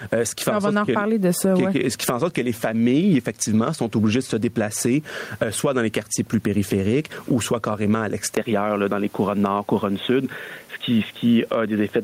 Euh, ce qui fait en Ce qui fait en sorte que les familles, effectivement, sont obligées de se déplacer, euh, soit dans les quartiers plus périphériques, ou soit carrément à l'extérieur, dans les couronnes nord, couronnes sud, ce qui, ce qui a des effets